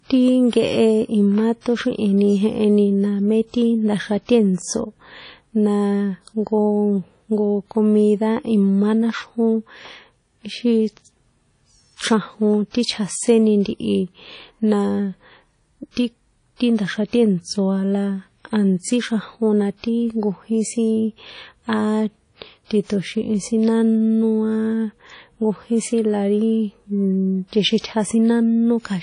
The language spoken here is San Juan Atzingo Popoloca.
Ti nkehe imá ṭóxríhini jeheni la mé ti nda̱xra tèntso̱, na jnko comida imá náxrjón kixin, xrajon ti chjaséni ntihi, na ti ki ndaxra tèntso̱ a la a̱ntsí xrajon na ti nkojín sin á ti̱ṭo̱xihin sin nánó a, nkojín sin la ri nchexitja sin nánó